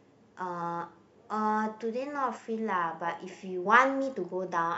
uh uh today not free lah but if you want me to go down